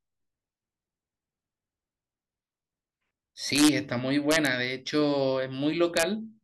Sí, está muy buena. De hecho, es muy local.